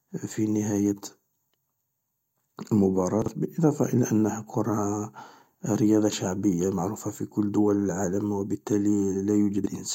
في نهاية المباراة بالإضافة إلى انها الكرة رياضة شعبية معروفة في كل دول العالم و ربما لا يوجد لا يوجد